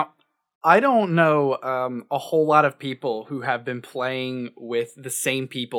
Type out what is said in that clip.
I don't know um, a whole lot of people who have been playing with the same people